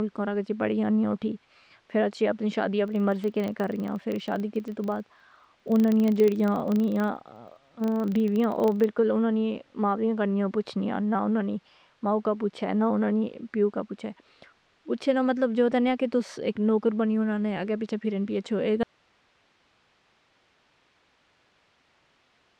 ملک اورہ گچھی پڑھی آنیاں اٹھی۔ فراچھی اپنی شادی اپنی مرضی کنے کرہیاں فرشادی کیتے تو بعد اناں نیاں جڑیاں ہنیاں بیویاں او بلکل اناں نی ماں وے کا نیاں پچھنیاں۔ نہ اناں نی ماؤ کا پوچھے نہ اناں نی پیو کا پوچھے۔ پوچھے نہ مطلب جو تہ نی آ کہ تُس ایک نوکر بنی اناں نے اگّے پچھے پھرین پی اچھو اے گل